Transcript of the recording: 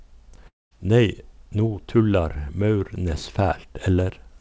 Nei no tullar Maurnes fælt, eller?